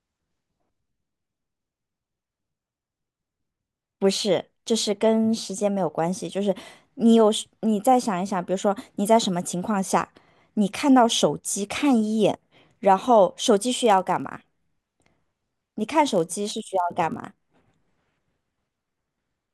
不是，就是跟时间没有关系，就是你有时你再想一想，比如说你在什么情况下，你看到手机看一眼，然后手机需要干嘛？你看手机是需要干嘛？